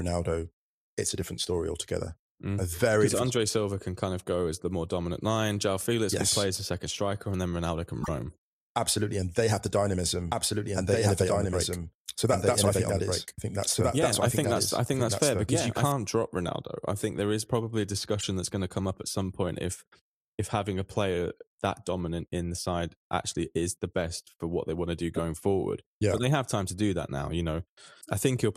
Ronaldo, it's a different story altogether. Mm. A very because Andre Silva can kind of go as the more dominant line. Joao Felix yes. can play as a second striker, and then Ronaldo can roam. Absolutely, and they have the dynamism and they innovate on the break. So that, that's what I think that is. I think that's the yeah. I think that's I think that's fair because you can't drop Ronaldo. I think there is probably a discussion that's going to come up at some point if if having a player that dominant in the side actually is the best for what they want to do going forward. Yeah. But they have time to do that now, you know. I think he'll